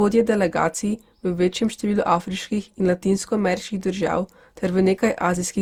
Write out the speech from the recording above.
vodje delegacij v večjem številu afriških in latinskoameriških držav ter v nekaj azijskih